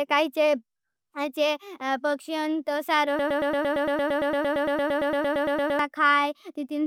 काई चे पक्षी उन तोसा रोहे खाई चे। तिंद्रे